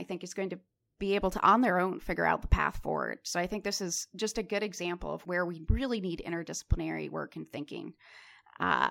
think, is going to be able to on their own figure out the path forward. So I think this is just a good example of where we really need interdisciplinary work and thinking. Uh,